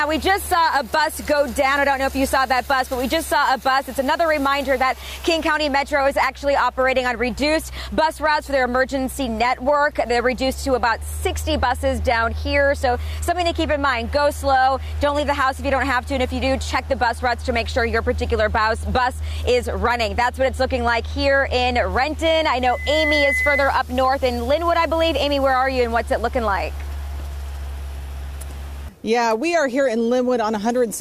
we just saw a bus go down. I don't know if you saw that bus, but we just saw a bus. It's another reminder that King County Metro is actually operating on reduced bus routes for their emergency network. They're reduced to about 60 buses down here. So something to keep in mind. Go slow. Don't leave the house if you don't have to. And if you do, check the bus routes to make sure your particular bus, bus is running. That's what it's looking like here in Renton. I know Amy is further up north in Lynnwood what I believe. Amy, where are you and what's it looking like? Yeah, we are here in Lynnwood on